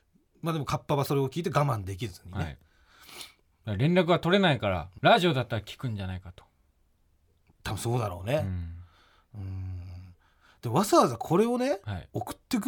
まあでもカッパはそれを聞いて我慢できずにね、はい、連絡は取れないからラジオだったら聞くんじゃないかと、多分そうだろうね、うんでわざわざこれをね、はい、送ってく